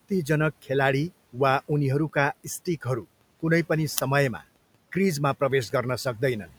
आपत्तिजनक खेलाडी वा उनीहरूका स्टिकहरू कुनै पनि समयमा क्रिजमा प्रवेश गर्न सक्दैनन्।